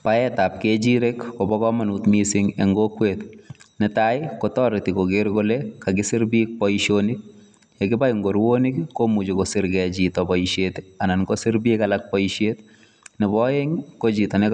Kechirek kobo komonut mising en kokwet, netai kotoreti koger kole kakisir biik boisionik. Ye kibai komuche kosir ge chito boisiet anan kosir biik alak boisiet. Nebo oeng ko chito